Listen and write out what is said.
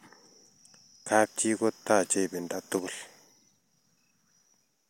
kap chii ko rache ipinda tugul